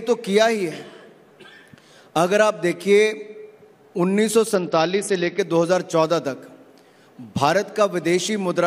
तो किया ही है अगर आप देखिए उन्नीस से लेकर 2014 तक भारत का विदेशी मुद्रा